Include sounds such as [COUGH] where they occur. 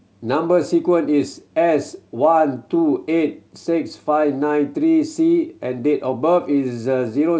number sequence is S one two eight six five nine three C and date of birth is [UNINTELLIGIBLE] zero